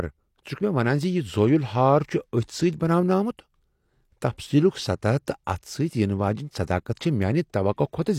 ژٕ چھکھٕ مےٚ ونان ز یہ زٲویُل ہار چھ اتھٕ سۭتۍ بناونہٕ آمت؟ تفصیلُک سطح تہٕ اتھ سۭتۍ ینہٕ واجیٚنۍ صداقت چھ میانہ توقع کھوتہٕ